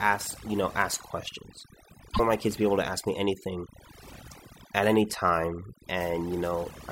ask you know ask questions. want my kids to be able to ask me anything at any time, and you know